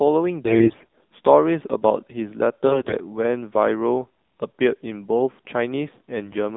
following days stories about his letter that went viral appeared in both Chinese and German